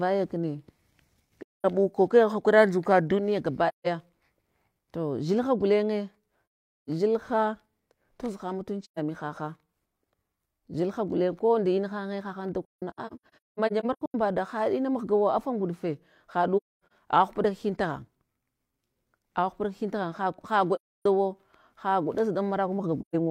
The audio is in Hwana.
vaya kne, ghaɗuko, kegh hakuri ya ndzuka duniya gabadaya, to dzilha gulenye, dzilha tozhan mutunchiya mihaha dzilha gulen ko nda ina hanye hahanda korna a maga murkwambaɗa ha ina mah gawo afa nguɗfe haɗuwo, agha hupaɗaka hin taghan, agha hupaɗakahin markwa mahga gulenwo,